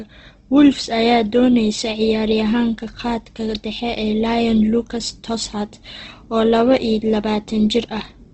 Wolves ayaa dooneysa ciyaaryahanka khadka dhexe ee Lyon Lucas Tousart, oo laba iyo labatanjir ah.